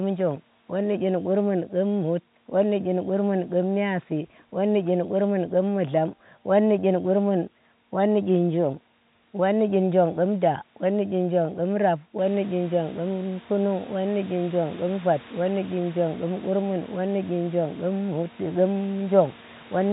qum jog, whon qinqurmun qum, whon qinqurmun qum, whon qinqurmun qum myiyasi, whon ni qin qurmun qum mudlam, whon ni qin vat, whon ni qin vat, whon ni qim qur mun whon ni qiqurmun qum da, who i qiqurmu qum rap, who i qiqurmu qum vat, who i qiqurmu um urmu, whon ni qinqurmun qum jog, whon